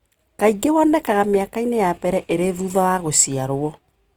Kaingĩ wonekaga mĩaka-inĩ ya mbere ĩrĩ thutha wa gũciarwo.